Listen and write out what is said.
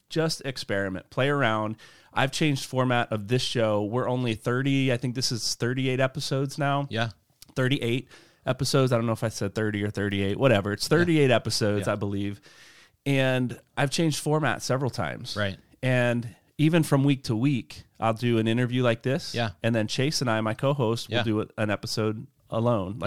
just experiment play around i've changed format of this show we're only 30 i think this is 38 episodes now yeah 38 episodes i don't know if i said 30 or 38 whatever it's 38 yeah. episodes yeah. i believe and i've changed format several times right and even from week to week i'll do an interview like this yeah and then chase and i my co-host yeah. will do an episode alone, like